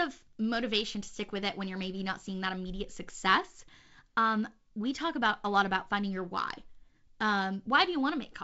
of motivation to stick with it when you're maybe not seeing that immediate success, um, we talk about a lot about finding your why. Um, why do you want to make